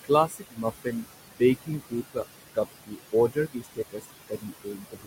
Classic muffin baking paper ꯀꯞꯀꯤ ꯑꯣꯔꯗꯔꯒꯤ status ꯀꯔꯤ ꯑꯣꯏꯔꯤꯕꯒꯦ꯫